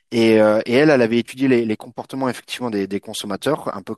Et, euh, et elle, elle avait étudié les, les comportements effectivement des, des consommateurs, un peu